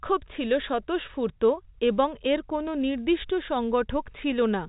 ছিল স্বতঃস্ফূর্ত, এবং এর কোনো নির্দিষ্ট সংগঠক ছিল না।